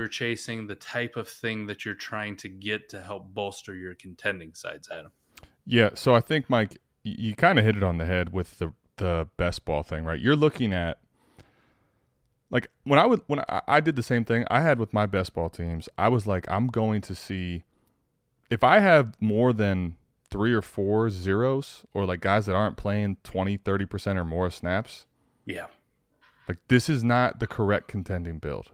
are chasing, the type of thing that you're trying to get to help bolster your contending sides, Adam. Yeah, so I think Mike, you kind of hit it on the head with the the best ball thing, right? You're looking at like when I would when I, I did the same thing I had with my best ball teams. I was like, I'm going to see if I have more than three or four zeros or like guys that aren't playing 20 30% or more snaps yeah like this is not the correct contending build.